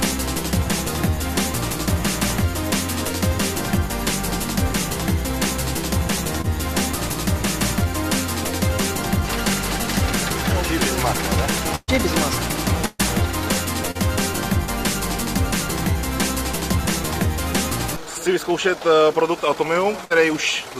Chci vyzkoušet eh, produkt Atomium, který už